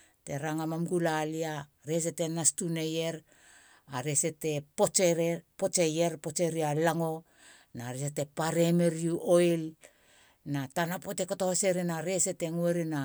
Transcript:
Te ranga mam gula lia. rese te nas tuneier. a rese te potseier. potseier. potse ri a lango. rese te parem meri u oil na tana poata kato haseren